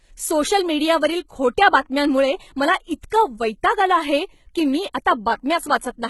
social मीडियावरील खोट्या बातम्यांमुळे मला इतका वैताग आला आहे की मी आता बातम्याच वाचत